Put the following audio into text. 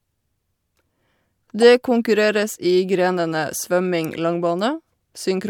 Det konkurreres i grenene svømming langbane,